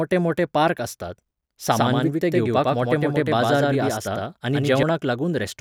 मोटे मोटे पार्क आसतात, सामान विकतें घेवपाक मोटे मोटे बाजार बी आसता आनी जेवणाक लागून